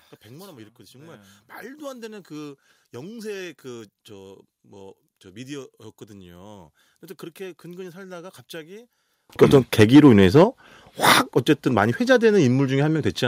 그러니까 100만 원막 이랬거든요. 그렇죠. 정말 네. 말도 안 되는 그 영세 그 저 뭐저 뭐 미디어였거든요. 근데 그렇게 근근히 살다가 갑자기 그 어떤 음. 계기로 인해서 확 어쨌든 많이 회자되는 인물 중에 한 명